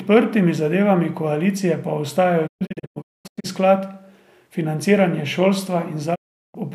odprtimi zadevami koalicije pa ostajajo tudi demografski sklad, financiranje šolstva in o